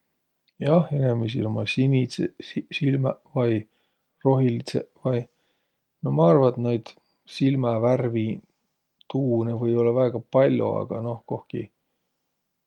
Jah, inemiisil ummaq sinidseq silmäq vai rohilidsõq vai. No ma arva, et noid silmävarvi tuunõ või ollaq väega pall'o, aga noh, kohki